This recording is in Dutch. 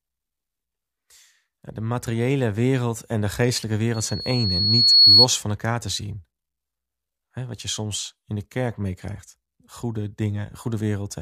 De materiële wereld en de geestelijke wereld zijn één en niet los van elkaar te zien. Wat je soms in de kerk meekrijgt. Goede dingen, goede wereld